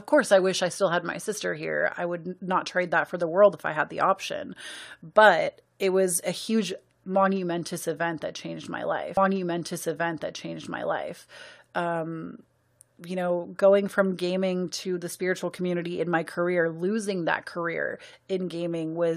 course, I wish I still had my sister here. I would not trade that for the world if I had the option. But it was a huge monumentous event that changed my life. Um, you know, going from gaming to the spiritual community in my career, losing that career in gaming was